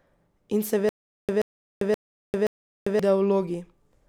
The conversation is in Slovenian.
In seveda ideologi.